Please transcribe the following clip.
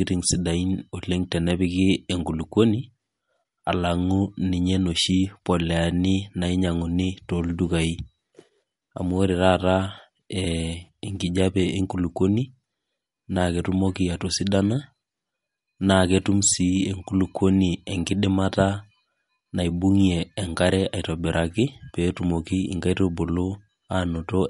sidain oleng' tenepiki enkulukuoni alang'u ninye noshi poleani nainyang'uni toldukai. Amu ore tata eeh enkijape enkulukuoni naaketumoki atosidana naaketum sii enkulukuoni enkidimata naibung'ie enkare aitobiraki peetumoki inkaitubulu aanoto